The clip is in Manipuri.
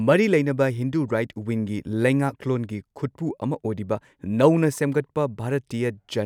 ꯃꯔꯤ ꯂꯩꯅꯕ ꯍꯤꯟꯗꯨ ꯔꯥꯏꯠ ꯋꯤꯡꯒꯤ ꯂꯩꯉꯥꯛꯂꯣꯟꯒꯤ ꯈꯨꯠꯄꯨ ꯑꯃ ꯑꯣꯏꯔꯤꯕ ꯅꯧꯅ ꯁꯦꯝꯒꯠꯄ ꯚꯥꯔꯇꯤꯌꯥ